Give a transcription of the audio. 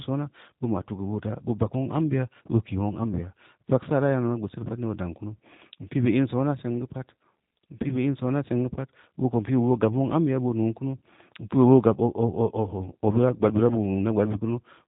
soona boo ma’ tu geu boo ta, boo bag muong anube ya, boo ki nueng ambeya, vagsa yagana gbeuseu reu bad ni no dang kin, n pi bu in soona song geu pad, n pi bu in soona seng geu pad, boo ko n pi bu boo gerb nuong arubeya boo nuu kunu, n pi’ bu boo ob ob obbira, gbadbira boo nuu neb gbad bid kunu,